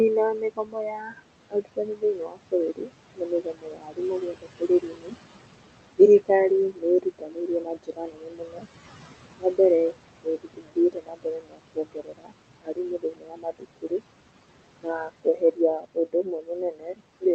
kũnina mĩgomo ya arutani thĩinĩ wa bũrũri, nĩ mĩgomo ya arimũ guothe bũrũri-inĩ, thirikari nĩ ĩrutanĩirie na njĩra nene mũno, wambere nĩ ĩthiĩte nambere na kuongerera arimũ thĩinĩ wa mathukuru, na kweheria ũndũ ũmwe mũnene ũrĩa ũtũmaga